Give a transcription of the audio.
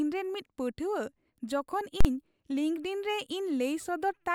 ᱤᱧᱨᱮᱱ ᱢᱤᱫ ᱯᱟᱹᱴᱷᱩᱣᱟᱹ ᱡᱚᱠᱷᱚᱱ ᱤᱧ ᱞᱤᱝᱠᱰᱤᱱ ᱨᱮ ᱤᱧ ᱞᱟᱹᱭ ᱥᱚᱫᱚᱨ